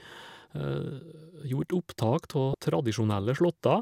Gjort opptak tå tradisjonelle slåtter.